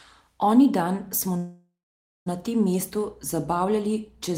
Oni dan smo na tem mestu zabavljali čez